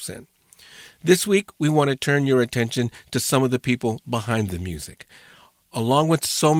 in. This week, we want to turn your attention to some of the people behind the music along with so